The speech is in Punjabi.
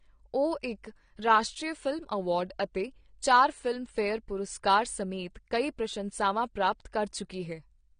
ਉਹ ਇੱਕ ਰਾਸ਼ਟਰੀ ਫ਼ਿਲਮ ਅਵਾਰਡ ਅਤੇ ਚਾਰ ਫ਼ਿਲਮ ਫੇਅਰ ਪੁਰਸਕਾਰ ਸਮੇਤ ਕਈ ਪ੍ਰਸ਼ੰਸਾਵਾਂ ਪ੍ਰਾਪਤ ਕਰ ਚੁੱਕੀ ਹੈ।